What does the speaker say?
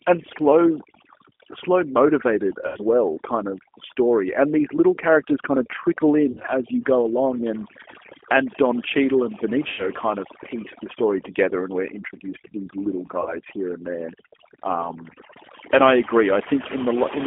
and slow slow motivated as well kind of story and these little characters kind of trickle in as you go along and and Don Cheadle and Benicio kind of piece the story together and we're introduced to these little guys here and there um, and I agree I think in the in